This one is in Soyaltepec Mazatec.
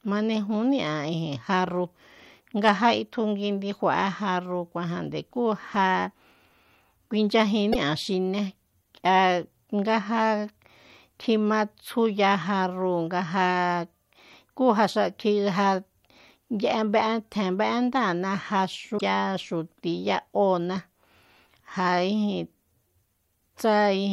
Manejuní'an ijin jarru nga ja itjungui ndifa'e jarru kuajande kú ja kuinchyajiní'an xine k'ia nga ja kjimatsuya jarru nga ja ku ja xa kji ja ye'e be'e tjen be'endána jaxu ya xuti ya óona ja ijin tsa